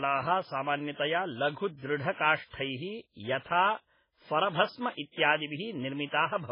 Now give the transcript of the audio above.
सामान्यतया लघु दृढकाष्ठैः यथा फरभस्म इत्यादिभिः निर्मिताः